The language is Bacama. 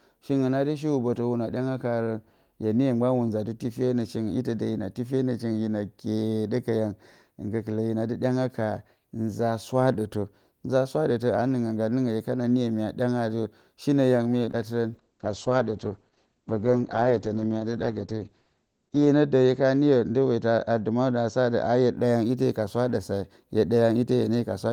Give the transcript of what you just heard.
shingɨn a dɨ shi hubotǝ hwuna ɗyanga karǝn. Hye niyo mgban hwun nza dɨ tifiyo nǝ shingɨn. Itǝ dǝ hina tifiyo ǝ shingɨn, hina kyeeɗǝkǝ yang. Gǝkɨlǝ hina dɨ ɗyanga ka nza swaɗǝtǝ. Nza swaɗǝtǝ aa nɨngǝ ngga nɨngǝ hye kana noyo mya ɗyanga atɨ, shinǝ yang mye ɗa tɨrǝn ka swaɗǝtǝ. Ɓǝgǝng, aayǝ tǝnǝ mya dɨ ɗa gǝte. 'ye nǝ dǝ hye ka niyo, ndewetǝ a dɨma dǝ a sa atɨ, aa hye ɗa yang ite ka swaɗǝ sa, hye ɗa yang ite hyena ka swaɗǝ